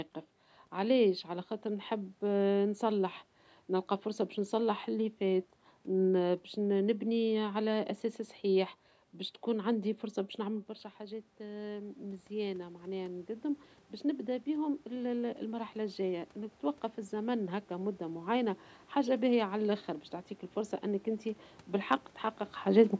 ، علاش علخاطر نحب نصلح ، نلقى فرصة باش نصلح لي فات ، باش نبني على أساس صحيح ، باش تكون عندي فرصة نعمل برشا حاجات مزيانة معناها نقدم ، باش نبدى بيهم المرحلة الجاية ، نوقف الزمن هكا مدة معينة حاجة باهية علخر باش تعطيك الفرصة أنك انتي بالحق تحقق حاجات